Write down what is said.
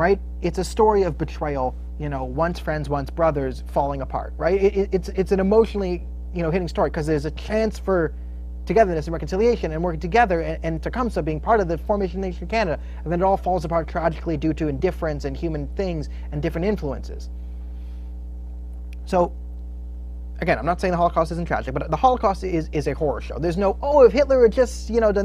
right? It's a story of betrayal. You know, once friends, once brothers, falling apart, right? It, it's it's an emotionally you know hitting story because there's a chance for togetherness and reconciliation and working together and, and Tecumseh being part of the formation of nation of Canada. And then it all falls apart tragically due to indifference and human things and different influences. So again, I'm not saying the Holocaust isn't tragic, but the Holocaust is, is a horror show. There's no, oh, if Hitler had just, you know, done